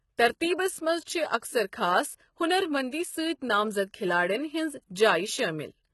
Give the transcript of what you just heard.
ترتیٖبَس منٛز چھِ اکثر خاص ہنر مٔنٛدی سۭتۍ نامزد کھلاڑٮ۪ن ہٕنٛز جایہ شٲمل۔